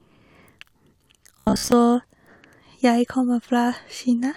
Og så jeg kommer fra Kina.